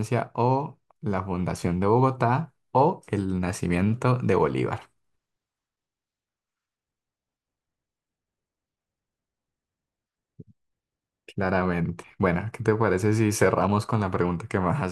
o la fundación de Bogotá o el nacimiento de Bolívar? Claramente. Bueno, ¿qué te parece si cerramos con la pregunta que me vas a